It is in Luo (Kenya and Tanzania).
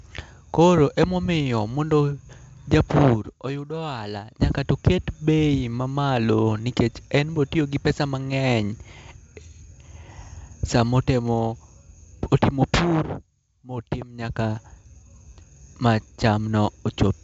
Koro emomiyo mondo japur oyud ohala, nyakato ket bei mamalo nikech en botiyo gi pesa mang'eny. Samo temo otimo pur motim nyaka macham no ochop